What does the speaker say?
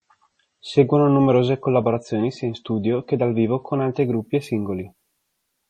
Seguono numerose collaborazioni sia in studio che dal vivo con altri gruppi e singoli.